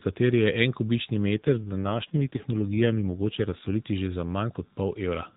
kateri je en kubični meter z današnjimi tehnologijami mogoče razsoliti že za manj kot pol evra.